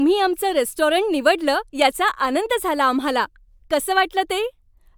तुम्ही आमचं रेस्टॉरंट निवडलं याचा आनंद झाला आम्हाला. कसं वाटलं ते?